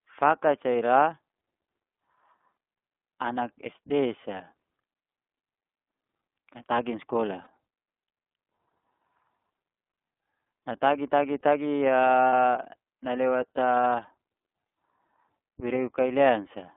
Fakaca ira anak sd sa, natagi nasikola. Natagi-tagi, nalewat wereu kai lean sa,